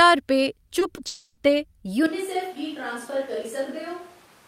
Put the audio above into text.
ज्हार रपे चुप्प चपीते यूऐन्नआईसीईऐफ्फ गी ट्रांसफर करी सकदे ओ ?